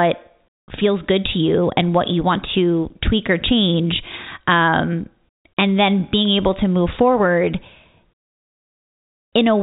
what feels good to you and what you want to tweak or change. Um, and then being able to move forward in a